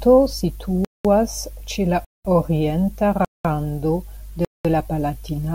situas ĉe la orienta rando de la Palatinata